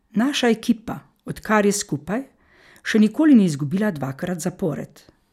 Naša ekipa, od kar je skupaj, še nikoli ni izgubila dvakrat zapored.